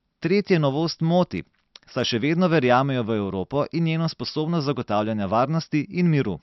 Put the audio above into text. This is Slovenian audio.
Tretje novost moti, saj še vedno verjamejo v Evropo in njeno sposobnost zagotavljanja varnosti in miru.